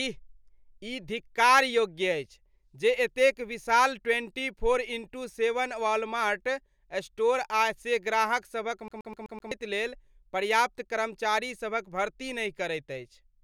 ई धिक्कार योग्य अछि जे एतेक विशाल twenty four into seven Walmart store आ से ग्राहक सभक मदति लेल पर्याप्त कर्मचारीसभक भर्ती नहि करैत अछि।